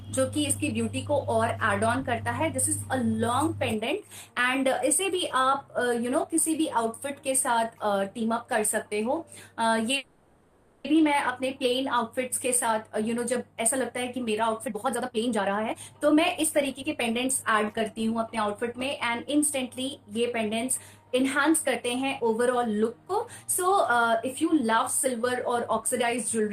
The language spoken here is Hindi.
जो कि इसकी ब्यूटी को और एड ऑन करता है this is a long pendant and इसे भी आप यू नो you know, किसी भी आउटफिट के साथ टीम अप कर सकते हो ये भी मैं अपने प्लेन आउटफिट्स के साथ यू नो know, जब ऐसा लगता है कि मेरा आउटफिट बहुत ज़्यादा प्लेन जा रहा है तो मैं इस तरीके के पेंडेंट्स ऐड करती करती हूँ अपने आउटफिट में एंड इंस्टेंटली ये पेंडेंट्स इन्हांस करते हैं ओवरऑल लुक को so if you love silver और ऑक्सीडाइज ज्वेलरी